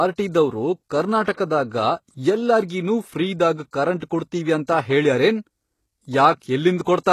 ಪಾರ್ಟಿದವ್ರು ಕರ್ನಾಟಕದಾಗ ಯಲ್ಲಾರ್ಗಿನೂ ಫ್ರೀದಾಗ್ ಕರೆಂಟ್ ಕೊಡ್ತೀವಿ ಅಂತ ಹೇಳ್ಯಾರ್ ಏನ್ ಯಾಕ್ ಯಲ್ಲಿಂದ್